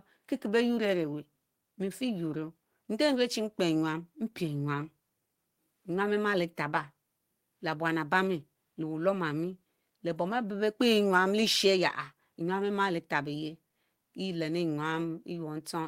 keke be yourr are weh mi fie yuorror njie nruechi mkpe enyam mpie enyam enyam emali taba le buan abami le ullom ami le bom abey bekpe enyam le shieya enyam emali tabiye yea leni nyam eyuorr nchong